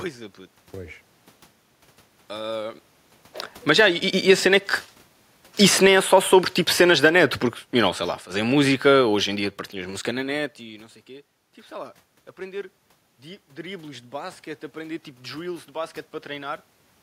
coisa. Puto. Pois. Uh, mas já, e, e a cena é que isso nem é só sobre tipo cenas da net, porque, you know, sei lá, fazer música, hoje em dia partilhas música na net e não sei o quê. Tipo, sei lá, aprender dribles de basquete, aprender tipo drills de basquete para treinar